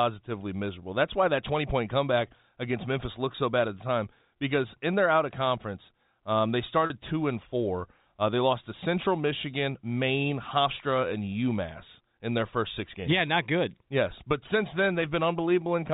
positively miserable. That's why that 20 point comeback against Memphis looked so bad at the time because in their out of conference, um, they started two and four. Uh, they lost to Central Michigan, Maine, Hofstra, and UMass in their first six games. Yeah, not good. Yes, but since then they've been unbelievable in